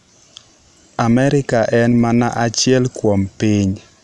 Amerka en mana achiel kuom piny."